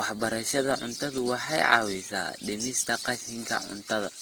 Waxbarashada cuntadu waxay caawisaa dhimista qashinka cuntada.